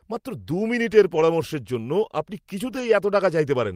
মাত্র দু মিনিটের পরামর্শের জন্য আপনি কিছুতেই এত টাকা চাইতে পারেন